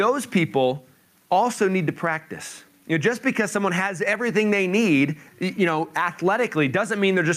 those people also need to practice. You know, just because someone has everything they need, you know, athletically, doesn't mean they're just